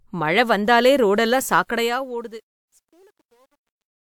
மழ வந்தாலே ரோடெல்லாம் சாக்கடையா ஓடுது ஸ்கூலுக்கு போக முடியல.